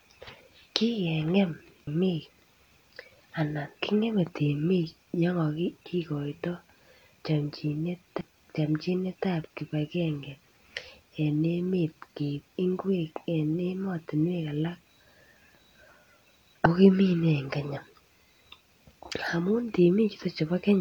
Kikeng'em temik anan king'eme temik yekakikoito chamchinetab kipagenge eng emet keib ngwek en emotinwek alak akokiminen eng Kenya. Amun temik chebo Kenya